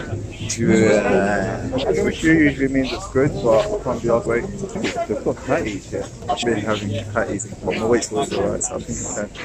Yeah. The queue usually means it's good, but I can't be asked wait. They've got patties here. I shouldn't be having patties in but my weight's always alright, so I think I can.